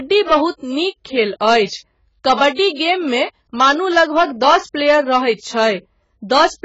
बहुत नीक खेल अछि, कबड्डी गेममे मानु लगभग दस प्लेयर रहैत छै, दस